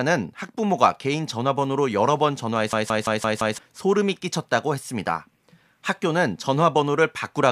교사는 학부모가 개인 전화번호로 여러 번 전화해서 소름이 끼쳤다고 했습니다. 학교는 전화번호를 바꾸라고만